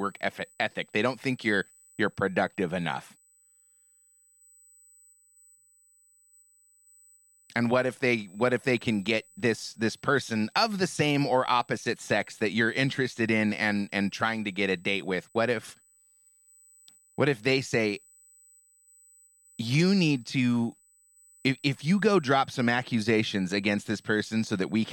work ethic. They don't think you're you're productive enough. and what if they what if they can get this this person of the same or opposite sex that you're interested in and and trying to get a date with what if what if they say you need to if, if you go drop some accusations against this person so that we